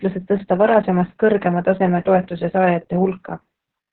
tõsta varasemast kõrgema taseme toetuse saajate hulka.